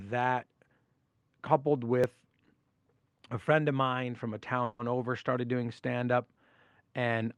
of that coupled with a friend of mine from a town over started doing stand up. And